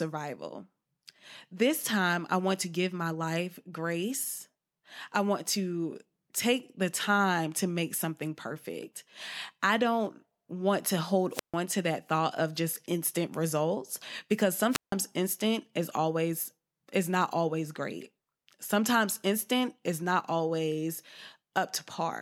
survival. This time I want to give my life grace. I want to take the time to make something perfect. I don't want to hold on to that thought of just instant results because sometimes instant is always is not always great. Sometimes instant is not always up to par.